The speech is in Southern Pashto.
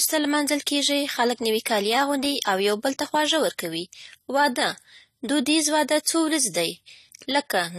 وروسته لمانځل کېږي، خلک نوي کالي اغوندي او یو بل ته خواږه ورکوي. واده دودیز واده څو ورځې وي، لکه